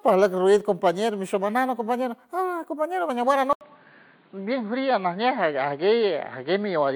pajlack compañero mi show a no compañero aj compañero añowarr anop, bien fría najñe a- ajguey ajguey mi